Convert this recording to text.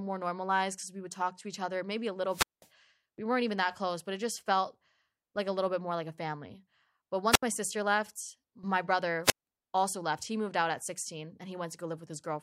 more normalized because we would talk to each other, maybe a little We weren't even that close, but it just felt like a little bit more like a family. But once my sister left, my brother also left. He moved out at 16 and he went to go live with his